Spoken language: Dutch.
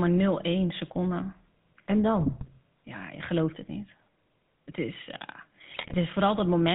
6,01 seconden. En dan? Ja, je gelooft het niet. Het is... Het is vooral dat moment